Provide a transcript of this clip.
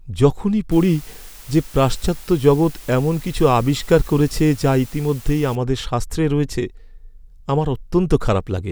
যখনই পড়ি যে পাশ্চাত্য জগত এমন কিছু "আবিষ্কার" করেছে যা ইতিমধ্যেই আমাদের শাস্ত্রে রয়েছে, আমার অত্যন্ত খারাপ লাগে।